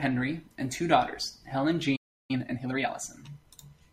Henry, and two daughters, Helen Jean and Hilary Alison.